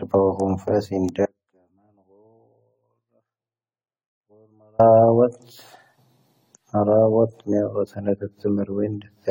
ⴰⴷⴰⴱ o' ⵀoⵎⴼⴰⵉⵙⵉⵏ ⴷⴰⴳⵀ ⵎⴻⵔⴰ ⵡⴰⵜ. ⵎⴻⵔⴰ ⵡⴰⵜ ⵎⴻ' ⴰⵡoⵙⵀⴰⵏ ⴰⴷⴰⴱ ⵜⵓⵎⴻⵔⵡⵉⵏⴷ ⵜⴰⵏⵉⵢⴻ